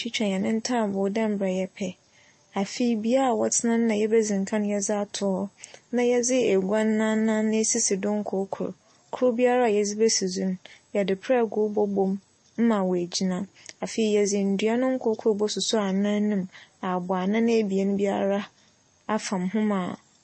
yetwitwa hɛn ntaabow dɛ mbrɛ yɛpɛ. Afei bea a wͻtsena no na yebedzi nkan yɛdze ato hͻ na yɛdze egua no n'anan no esi do nkorkor. Kor biara a yɛdze besi dzo no, yɛde prɛgow bͻbͻ mu ma oegyina. Afei yɛdze ndua no nkorkor bosusuo anan no mu abͻ anan ebien biara afam ho ma